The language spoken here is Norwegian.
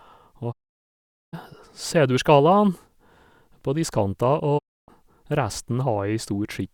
Og meg C-dur-skalaen på diskanter, og resten har jeg stort sett